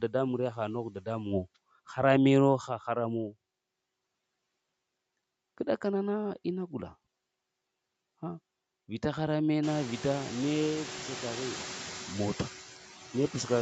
dadamuŋ ve ha nogh wo, harame wo ha haram wo, kə ɗakanana ina gula'a vita harame na vita ne pa kaghi, ne pa kagh mota, ne ps